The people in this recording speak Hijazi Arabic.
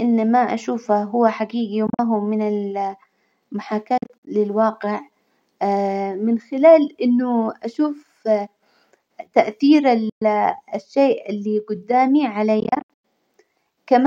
إن ما أشوفه هو حجيجي وما هو من ال- محاكاة للواقع من خلال إنه أشوف تأثير ال- الشيء اللي جدامي علي،